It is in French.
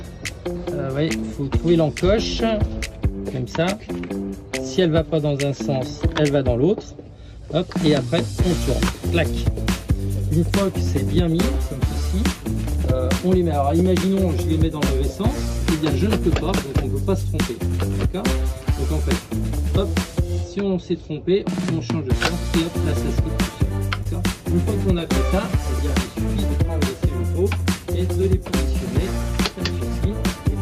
Euh, il faut trouver l'encoche, comme ça. Si elle va pas dans un sens, elle va dans l'autre. Hop, et après on tourne, clac. Une fois que c'est bien mis, comme ceci, euh, on les met. Alors imaginons, je les mets dans le mauvais sens, dire je ne peux pas, donc on ne peut pas se tromper. D'accord Donc en fait, hop, si on s'est trompé, on change de sens et hop, là ça se seul, D'accord Une fois qu'on a fait ça, il suffit de prendre ces photos et de les positionner. comme ceci, et